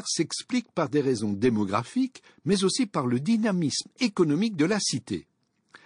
s'explique par des raisons démographiques, mais aussi par le dynamisme économique de la cité.